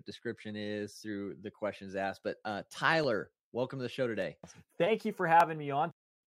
description is through the questions asked. But uh, Tyler, welcome to the show today. Thank you for having me on.